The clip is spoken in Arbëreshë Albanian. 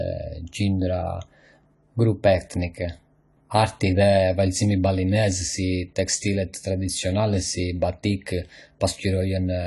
qindra grupe etnike. Arti dhe vallëzimi balinez, si dhe tekstilet tradicionale si batik, pasqyrojnë